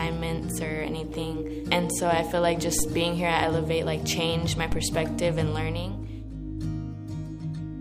assignments or anything. And so I feel like just being here at Elevate like changed my perspective and learning.